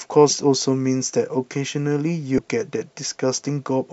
course this also means that occasionally you'll get that disgusting gob